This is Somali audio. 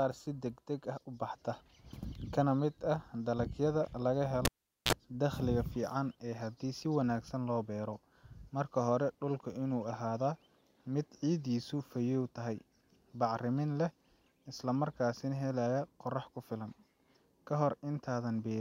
si degdeg ah u baxda, kana mid ah dalagyada laga helo dakhli fiican haddii si wanaagsan loo beero. Marka hore, dhulku waa inuu ahaadaa mid ciiddiisu fayoow tahay, bacrinna leh, islamarkaana helaya qorrax ku filan. Ka hor intaadan